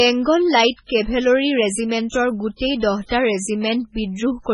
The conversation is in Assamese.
বেংগল লাইট কেভেলৰী ৰেজিমেণ্টৰ গোটেই দহটা ৰেজিমেণ্টে বিদ্ৰোহ